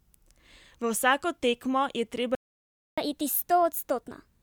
V vsako tekmo je treba iti stoodstotno.